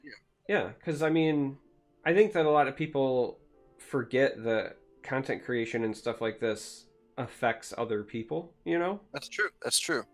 idea. Yeah, because I mean, I think that a lot of people forget that content creation and stuff like this affects other people. You know. That's true. That's true.